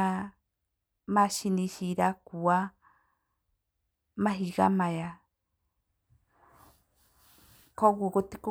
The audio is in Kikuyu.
macini ici irakua mahiga maya, kũoguo